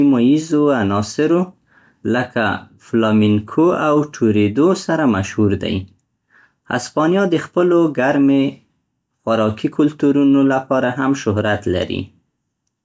سیمه ایزو عناصرو لکه فلامینکو او ټورېدو سره مشهور دی. هسپانیا د خپلو ګرمې خوراکي کلتورونو لپاره هم شهرت لري،